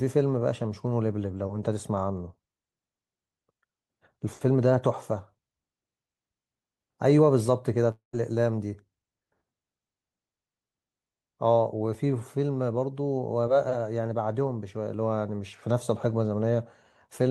في فيلم بقى شمشون ولبلب لو انت تسمع عنه الفيلم ده تحفه ايوه بالظبط كده الاقلام دي اه وفي فيلم برضو وبقى يعني بعدهم بشويه اللي هو يعني مش في نفس الحقبه الزمنيه فيلم